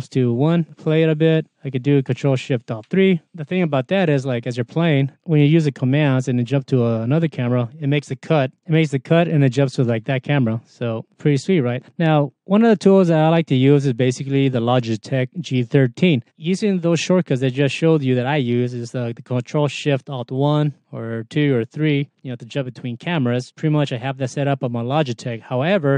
to one. Play it a bit. I could do Control Shift Alt three. The thing about that is, like, as you're playing, when you use the commands and it jump to uh, another camera, it makes the cut. It makes the cut and it jumps to like that camera. So pretty sweet, right? Now one of the tools that I like to use is basically the Logitech G13. Using those shortcuts that just showed you that I use is the, uh, the Control Shift Alt 1, or two or three, you know, to jump between cameras. Pretty much I have that set up on my Logitech. However,